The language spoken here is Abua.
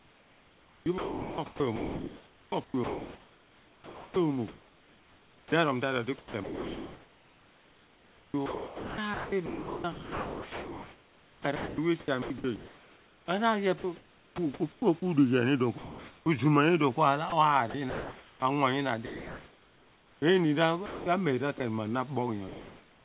mo oye pho opo pho kope omoogh ii kokpe omugh? Makpeo omugh di ero ma-di odi kua lem oye pho so araghaaph pho i phen pho na aghaaph bo sien pho ekar edugh esi a ni igey na a ghi epe pho o zuman kur arr inna dighagh oni ra meera kien mo na boogh nyidi